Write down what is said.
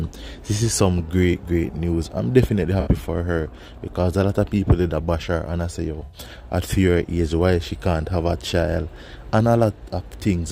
this is some great, great news. I'm definitely happy for her because a lot of people did a bash her and I say, yo, at your years, why she can't have a child and a lot of things